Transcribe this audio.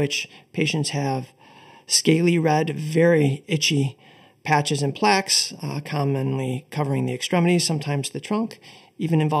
which patients have scaly red, very itchy patches and plaques, uh, commonly covering the extremities, sometimes the trunk, even involving